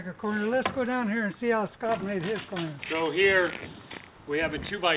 a corner. Let's go down here and see how Scott made his corner. So here we have a two by